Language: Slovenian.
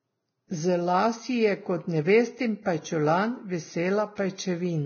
Z las ji je kot nevestin pajčolan visela pajčevina.